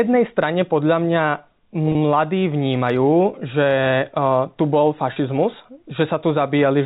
jednej strane podľa mňa mladí vnímajú, že uh, tu bol fašizmus, že sa tu zabíjali